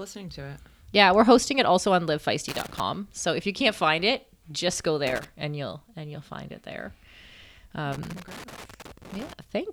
listening to it. Yeah, we're hosting it also on livefeisty.com. So if you can't find it, just go there and you'll and you'll find it there. Um, Congrats. Yeah, thank